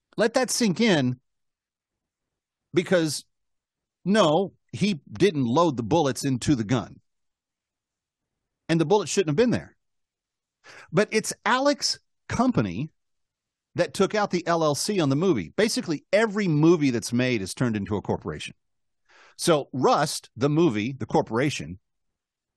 Let that sink in because no, he didn't load the bullets into the gun. And the bullet shouldn't have been there. But it's Alec's Company that took out the LLC on the movie. Basically, every movie that's made is turned into a corporation. So, Rust, the movie, the corporation,